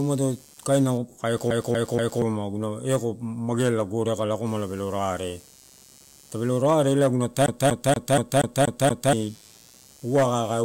elae kaina kae eko soma, aguna eko mageala la goreaka akomala pelorare. Tepelo rare, elae aguna taim namini, uaka kae